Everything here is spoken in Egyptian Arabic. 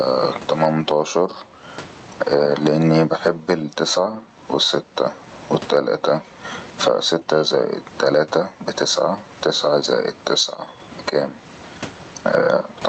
تمنتاشر لأني بحب الـ تسعه و السته و التلاته فا سته زائد تلاته بتسعه تسعه زائد تسعه بكام